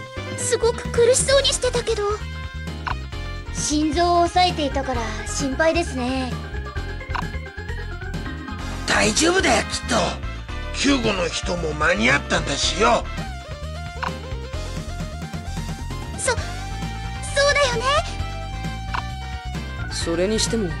にしてたけど心臓を抑えていたから心配ですね大丈夫だよきっと救護の人も間に合ったんだしよそそうだよねそれにしても